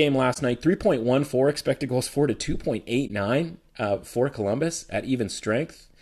game last night, 3.14 expected goals for to 2.89 uh, for Columbus at even strength,